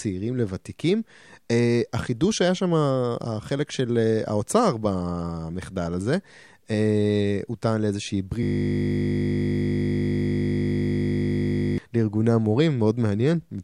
צעירים לוותיקים. Uh, החידוש היה שם החלק של uh, האוצר במחדל הזה. אה, הוא טען לאיזושהי ברית לארגוני המורים, מאוד מעניין, אני